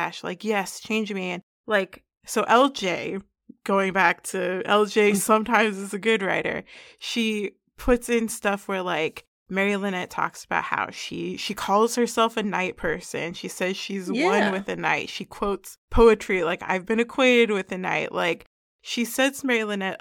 Ash, like, yes, change me. And like, so LJ, going back to LJ, mm-hmm. sometimes is a good writer. She puts in stuff where like Mary Lynette talks about how she she calls herself a night person. She says she's yeah. one with the night. She quotes poetry like I've been acquainted with the night. Like she sets Mary Lynette